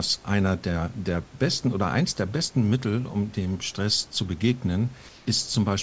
dass einer der, der besten oder eins der besten Mittel, um dem Stress zu begegnen, ist zum Beispiel